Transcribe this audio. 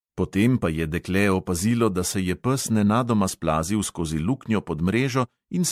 Potem pa je dekle opazilo, da se je pes nenadoma splazil skozi luknjo pod mrežo in